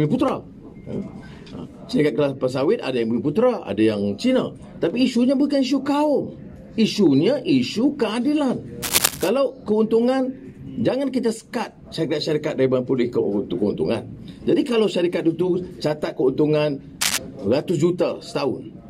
Putra. Ha. Ha, syarikat kelapa sawit ada yang Bumi Putra, ada yang Cina. Tapi isunya bukan isu kaum. Isunya isu keadilan. Kalau keuntungan Jangan kita sekat syarikat-syarikat dari bank pulih keuntungan. Jadi kalau syarikat itu catat keuntungan ratus juta setahun,